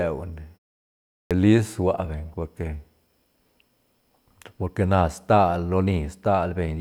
rieune per list sua beñ porque- porque na stal loni stal beñ